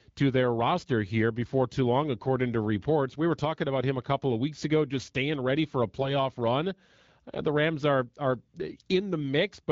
to their roster here before too long, according to reports. We were talking about him a couple of weeks ago, just staying ready for a playoff run. Uh, the Rams are are in the mix,